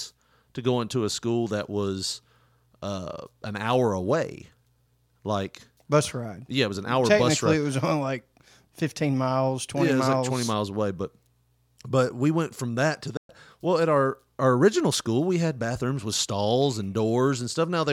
to going to a school that was uh, an hour away, like bus ride. Yeah, it was an hour. bus ride. it was on like 15 miles, 20 yeah, it was miles. like 20 miles away, but but we went from that to that. Well, at our our original school, we had bathrooms with stalls and doors and stuff. Now they